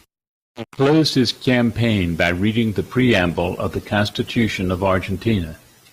He closed his campaign by reading the preamble of the constitution of Argentina.